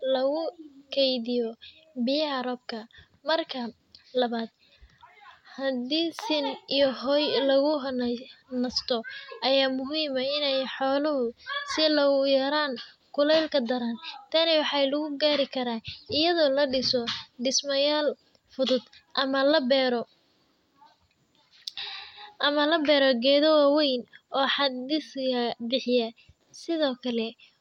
lagu kedhiyo biyaha robka, tani waxaa lagu gari kara iyada